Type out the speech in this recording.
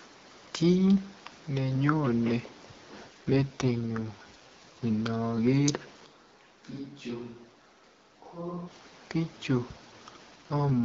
Kit nenyone metinyun inoker bichu koo bichu ko